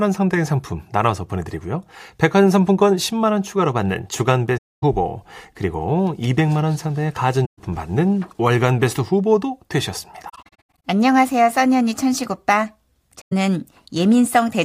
상당의 상품 나눠서 보내드리고요. 백화점 상품권 10만원 추가로 받는 주간 베스트 후보, 그리고 200만원 상당의 가전제품 받는 월간 베스트 후보도 되셨습니다. 안녕하세요. 써니언니 천식 오빠. 저는 예민성